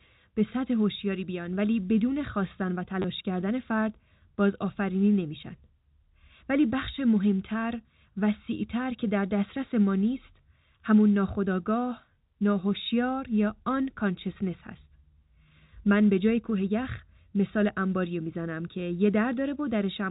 به سطح هوشیاری بیان ولی بدون خواستن و تلاش کردن فرد باز آفرینی نمیشن. ولی بخش مهمتر و سیعتر که در دسترس ما نیست همون ناخداگاه، ناهوشیار یا آن کانچسنس هست. من به جای کوه یخ مثال انباریو میزنم که یه در داره و درش هم